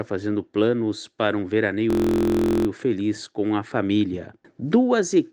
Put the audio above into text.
fazendo planos para um veraneio feliz com a família. Duas